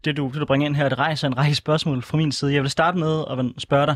det du, det du bringer ind her. Det rejser en række spørgsmål fra min side. Jeg vil starte med at spørge dig,